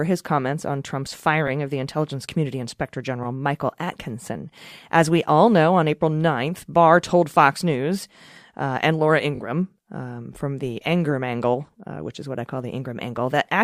his comments on Trump's firing of the intelligence community inspector general Michael Atkinson. As we all know, on April 9th, Barr told Fox News uh, and Laura Ingraham um, from the Ingraham angle, uh, which is what I call the Ingraham angle, that